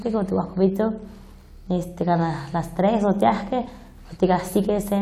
otikuahkowitoh, este kanah las tres otiahkeh otihasikeh sen